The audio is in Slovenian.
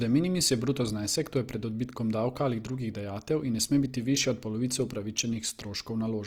de minimis je bruto znesek, to je pred odbitkom davka ali drugih dajatev, in ne sme biti višja od polovice upravičenih stroškov